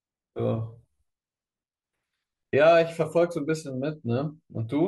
Ja, ja ich verfolge so ein bisschen mit, ne? Und